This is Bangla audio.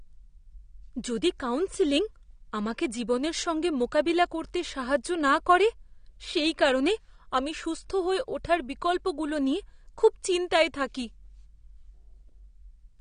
যদি কাউন্সেলিং আমাকে জীবনের সঙ্গে মোকাবিলা করতে সাহায্য না করে, সেই কারণে আমি সুস্থ হয়ে ওঠার বিকল্পগুলো নিয়ে খুব চিন্তায় থাকি।